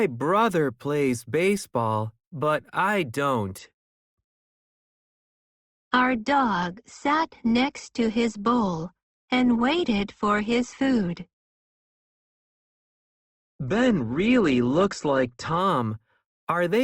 brother plays baseball, but I don't. Our dog sat next to his bowl and waited for his food. Ben really looks like Tom. Are they